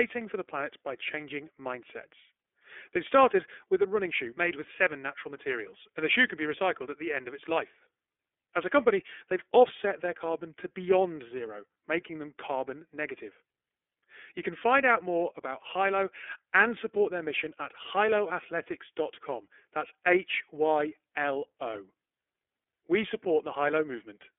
fighting for the planet by changing mindsets. They've started with a running shoe made with seven natural materials, and the shoe can be recycled at the end of its life. As a company, they've offset their carbon to beyond zero, making them carbon negative. You can find out more about Hylo and support their mission at hyloathletics.com. That's H Y L O. We support the Hylo movement.